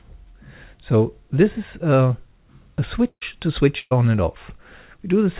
So this is uh, a switch to switch it on and off. We do the